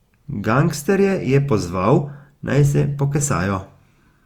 Gangsterje je pozval, naj se pokesajo.